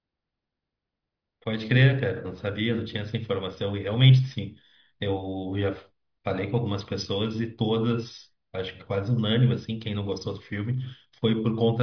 Pode crer, cara, eu não sabia, não tinha essa informação. E realmente, sim, eu já falei com algumas pessoas e todas, acho que quase unânime, assim, quem não gostou do filme, foi por conta